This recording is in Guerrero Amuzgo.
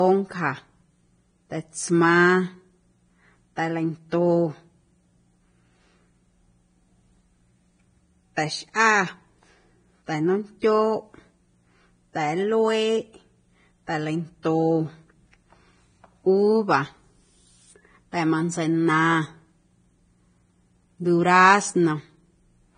toronja, ta̱tsmaaⁿ, ta̱leinto, ta̱xꞌa, ta̱nomntyooꞌ, ta̱a̱lueeꞌ, ta̱leinto, uva, ta̱ manzana, durazno.